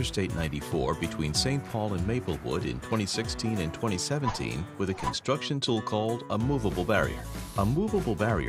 Interstate 94 between St. Paul and Maplewood in 2016 and 2017 with a construction tool called a movable barrier. A movable barrier